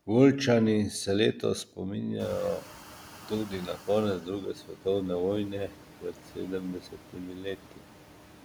Volčani se letos spominjajo tudi na konec druge svetovne vojne pred sedemdesetimi leti.